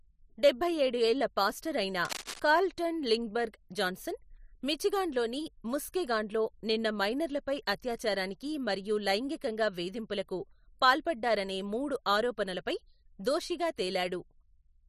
డబ్బై ఏడు ఏళ్ల పాస్టర్ అయిన కార్ల్టన్ లిండ్బర్గ్ జాన్సన్, మిచిగాన్లోని ముస్కెగాన్లో నిన్న మైనర్లపై అత్యాచారానికి మరియు లైంగికంగా వేధింపులకు పాల్పడ్డారనే మూడు ఆరోపణలపై దోషిగా తేలాడు.